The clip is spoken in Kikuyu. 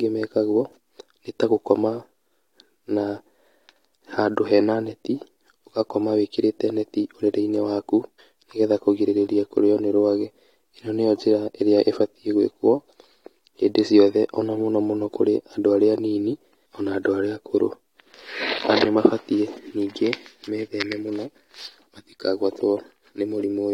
mekagwo, nĩta gũkoma na handũ hena neti, ũgakoma wĩkĩrĩte neti ũrĩrĩ-inĩ waku, nĩgetha kũgirĩrĩria kũrĩo ní rwagĩ, ĩno nĩyo njĩra ĩrĩa ĩbatiĩ gwĩkwo hĩndĩ ciothe ona mũno mũno kũrĩ andũ arĩa anini ona andũa arĩa akũrũ, andũ nĩmabatiĩ, ningí metheme mũno, matikagwatwo nĩ mũrimũ ũyũ